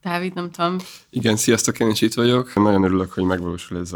Dávid, nem tudom. Igen, sziasztok, én is itt vagyok. Nagyon örülök, hogy megvalósul ez